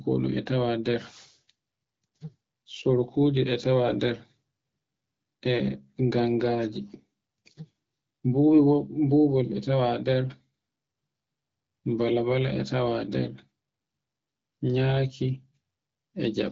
e tawa nder, surkuju e tawa nder, e gangaji, bubol e tawa nder, balabala e tawa nder, nyakki e